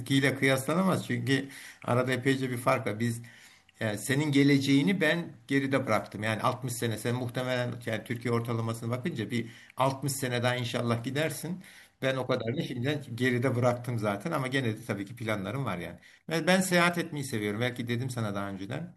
seninkiyle kıyaslanamaz. Çünkü arada epeyce bir fark var. Biz yani senin geleceğini ben geride bıraktım. Yani 60 sene sen muhtemelen yani Türkiye ortalamasına bakınca bir 60 sene daha inşallah gidersin. Ben o kadarını şimdiden geride bıraktım zaten ama gene de tabii ki planlarım var yani. Ben, ben seyahat etmeyi seviyorum. Belki dedim sana daha önceden.